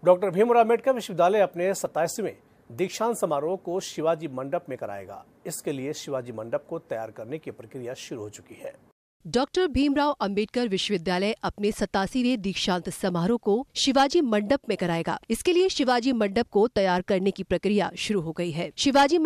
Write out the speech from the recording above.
doctor Bhimrao Ambedkar विश्वविद्यालय अपने सत्ताईसवें दीक्षांत समारोह को शिवाजी मंडप में कराएगा इसके लिए शिवाजी मंडप को तैयार करने की प्रक्रिया शुरू हो चुकी है डॉक्टर भीमराव अंबेडकर विश्वविद्यालय अपने सतासीवे दीक्षांत समारोह को शिवाजी मंडप में कराएगा इसके लिए शिवाजी मंडप को तैयार करने की प्रक्रिया शुरू हो गई है शिवाजी